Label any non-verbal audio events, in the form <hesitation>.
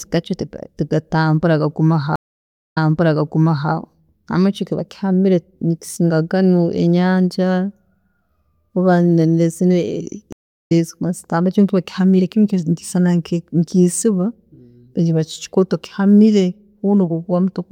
gakyo tiga tigatambura gagumaho aho, wama kyo kiba kihamire nikisinga ganu enyanja oba <hesitation> zinu kandi <unintelligible> kyo kiba kihammiire kimu nikisana nkeiziba baitu kyo kiba kikooto kihamire, kakuba ogwaamu